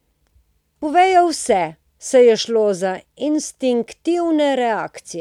Povedo vse, saj je šlo za instinktivne reakcije.